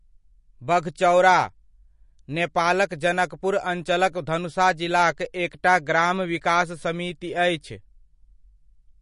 बघचौडा, नेपालक जनकपुर अञ्चलक धनुषा जिलाक एकटा ग्राम विकास समिति अछि।